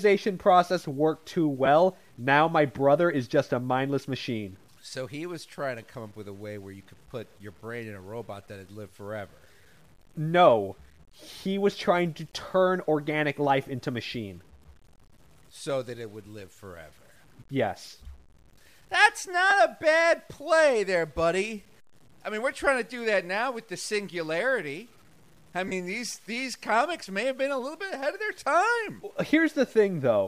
process worked too well. Now my brother is just a mindless machine. So he was trying to come up with a way where you could put your brain in a robot that'd live forever. No, he was trying to turn organic life into machine. So that it would live forever. Yes. That's not a bad play there, buddy. I mean, we're trying to do that now with the singularity. I mean, these these comics may have been a little bit ahead of their time. Here's the thing, though.